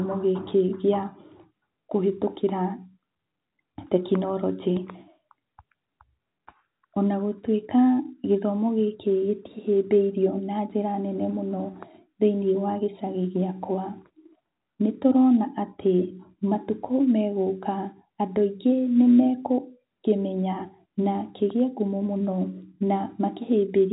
gĩkĩ gĩa kũhĩtũkĩra tekinoronjĩ. Ona gũtuĩka gĩthomo gĩkĩ gĩtihĩmbĩirio na njĩra nene mũno thĩiniĩ wa gĩcagi gĩakwa, nĩtũrona atĩ matukũ megũka andũ aingĩ nĩmegũkĩmenya na kĩgĩe ngumo mũno na makĩhĩmbĩrie.